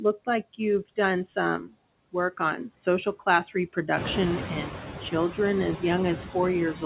looked like you've done some work on social class reproduction in children as young as four years